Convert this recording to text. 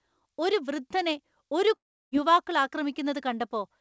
ഒരു വൃദ്ധനെ ഒരു യുവാക്കൾ ആക്രമിക്കുന്നത് കണ്ടപ്പോ